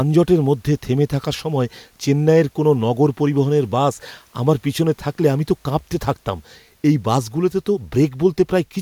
যানজটের মধ্যে থেমে থাকার সময় চেন্নাইয়ের কোনও নগর পরিবহণের বাস আমার পেছনে থাকলে আমি তো কাঁপতে থাকতাম। এই বাসগুলোতে তো ব্রেক বলতে প্রায়